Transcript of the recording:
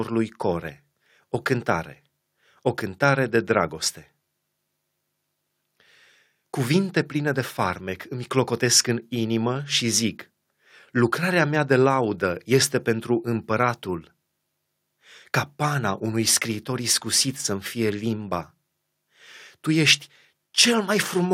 lui Core, o cântare, o cântare de dragoste. Cuvinte pline de farmec îmi clocotesc în inimă și zic, lucrarea mea de laudă este pentru împăratul, ca pana unui scriitor iscusit să-mi fie limba. Tu ești cel mai frumos